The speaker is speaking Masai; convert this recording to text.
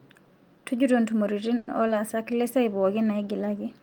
tujuto ntumoriti olaasak lesiai pooki naigilaki